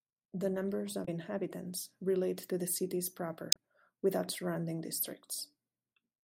The numbers of inhabitants relate to the cities proper without surrounding districts.